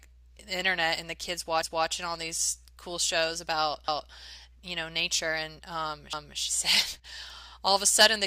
the internet and the kids watching all these cool shows about you know nature and um, she said all of a sudden the